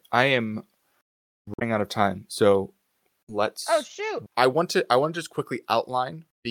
I am running out of time. So oh, let's Oh shoot. I want to I want to just quickly outline the